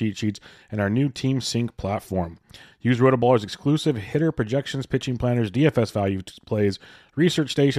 cheat sheets, and our new Team Sync platform. Use Rotoballer's exclusive hitter projections, pitching planners, DFS value plays, research stations,